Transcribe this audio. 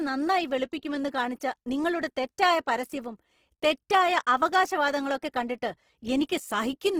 നന്നായി വെളുപ്പിക്കുമെന്ന് കാണിച്ച നിങ്ങളുടെ തെറ്റായ പരസ്യവും തെറ്റായ അവകാശവാദങ്ങളൊക്കെ കണ്ടിട്ട് എനിക്ക് സഹിക്കുന്നില്ല.